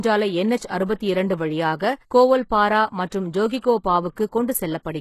நெடுஞ்சாலை என்எச் அறுபத்தி இரண்டு வழியாக கோவல்பாரா மற்றும் ஜோகிகோபாவுக்கு கொண்டு செல்லப்படுகிறது.